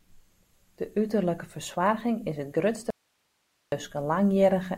De uterlike fersoarging is it grutste tusken langhierrige